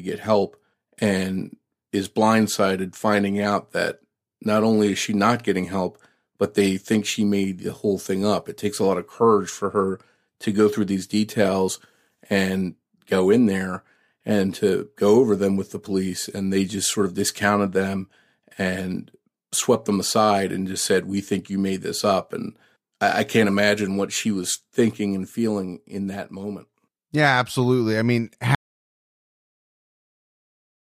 get help and is blindsided finding out that not only is she not getting help, but they think she made the whole thing up. It takes a lot of courage for her to go through these details and go in there and to go over them with the police. And they just sort of discounted them and swept them aside and just said, We think you made this up. And I, I can't imagine what she was thinking and feeling in that moment. Yeah, absolutely. I mean, having